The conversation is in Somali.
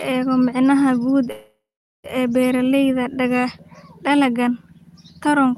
eego macnaha guud ee beeralayda, dalaggan ratoonku